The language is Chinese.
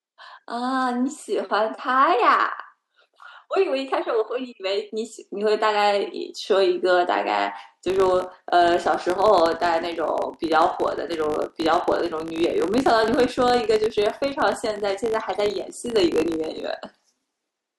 啊，你喜欢他呀？我以为一开始我会以为你喜你会大概说一个大概就是我呃小时候大概那种比较火的那种比较火的那种女演员，我没想到你会说一个就是非常现在现在还在演戏的一个女演员。